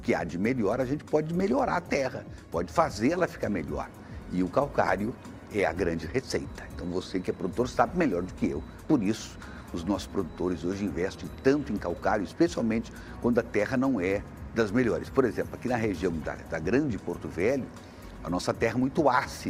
que há de melhor, a gente pode melhorar a terra, pode fazê-la ficar melhor. E o calcário é a grande receita. Então você que é produtor sabe melhor do que eu. Por isso, os nossos produtores hoje investem tanto em calcário, especialmente quando a terra não é das melhores. Por exemplo, aqui na região da, da Grande Porto Velho, a nossa terra é muito ácida.